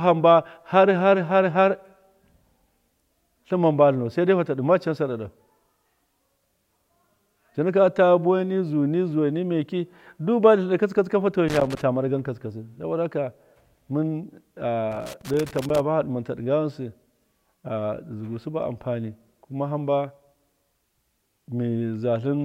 hamba har har har tlɨnma mbatlɨnu sai dai hata ɗɨnma can saɗaɗau. conakɨn ata buwai ni zuu ni zuwai ni meki du badɨ tleɗa katsi katsikafa ta maragan katsi katsi saboda haka mɨn ɗo tambaya baha ɗimau ta ɗɨnga ghɨnsɨ dɨ dzigusɨ ba ampani kuma hamba mi zatlɨn